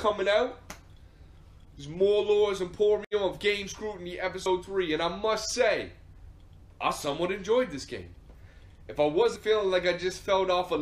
coming out. There's Morlore's and Emporium of Game Scrutiny Episode 3, and I must say, I somewhat enjoyed this game. If I wasn't feeling like I just fell off a